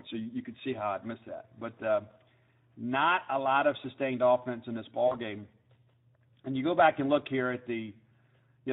so you, you could see how I'd miss that. But uh, not a lot of sustained offense in this ball game. And you go back and look here at the you